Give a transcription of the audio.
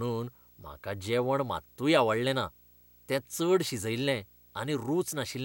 म्हणून म्हाका जेवण मात्तूय आवडलें ना. तें चड शिजयल्लें आनी रूच नाशिल्लें.